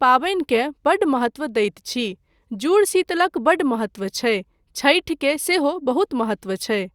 पाबनिकेँ बड्ड महत्त्व दैत छी, जूड़शीतलक बड्ड महत्त्व छै, छठि के सेहो बहुत महत्त्व छै।